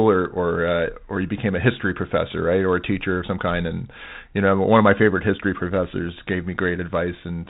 or or uh, or you became a history professor, right, or a teacher of some kind. And you know, one of my favorite history professors gave me great advice and